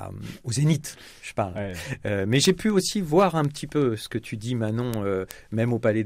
euh, au Zénith, je parle. mais j'ai pu aussi voir un petit peu ce que tu dis, Manon, même au Palais